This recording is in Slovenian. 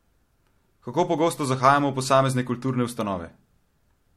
Kako pogosto zahajamo v posamezne kulturne ustanove?